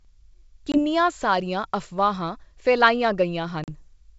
ਕਿੰਨੀਆਂ ਸਾਰੀਆਂ ਅਫ਼ਵਾਹਾਂ ਫੈਲਾਈਆਂ ਗਈਆਂ ਹਨ।